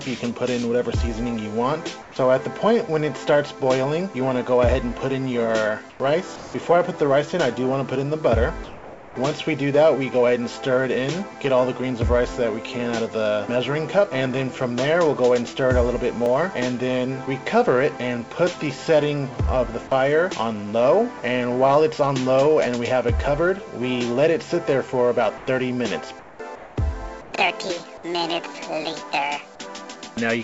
you can put in whatever seasoning you want. So at the point when it starts boiling, you want to go ahead and put in your rice. Before I put the rice in, I do want to put in the butter. Once we do that, we go ahead and stir it in, get all the grains of rice that we can out of the measuring cup, and then from there we'll go ahead and stir it a little bit more, and then we cover it and put the setting of the fire on low, and while it's on low and we have it covered, we let it sit there for about 30 minutes. 30 minutes later. Now you